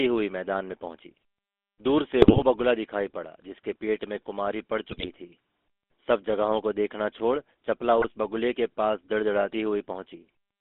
हुई मैदान में पहुंची दूर से वो बगुला दिखाई पड़ा जिसके पेट में कुमारी पड़ चुकी थी सब जगहों को देखना छोड़ चपला उस बगुले के पास दड़दड़ाती हुई पहुंची